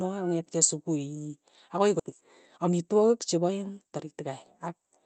noe kong'etkee supuhi akoi amitwokik chepaeen taritik kei ak